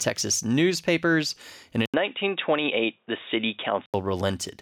Texas newspapers, and in 1928, the city council relented.